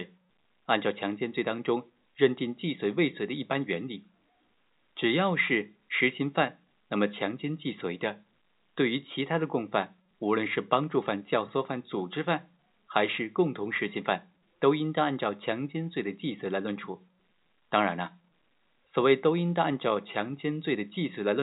为，按照强奸罪当中认定既遂未遂的一般原理，只要是实行犯，那么强奸既遂的，对于其他的共犯，无论是帮助犯、教唆犯、组织犯，还是共同实行犯，都应当按照强奸罪的既遂来论处。当然了，所谓都应当按照强奸罪的既遂来论